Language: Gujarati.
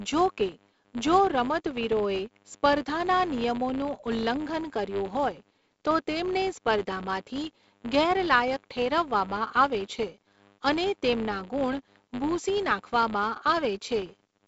જોકે, જો રમતવીરોએ સ્પર્ધાના નિયમોનું ઉલ્લંઘન કર્યું હોય તો તેમને સ્પર્ધામાંથી ગેરલાયક ઠેરવવામાં આવે છે અને તેમના ગુણ ભૂંસી નાખવામાં આવે છે.